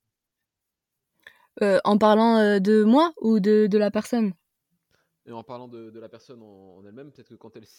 Euh, en parlant euh, de moi ou de la personne et en parlant de, la personne en, elle-même, peut-être que quand elle sait